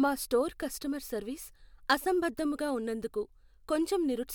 మా store customer service అసంబద్ధముగా ఉన్నందుకు కొంచెం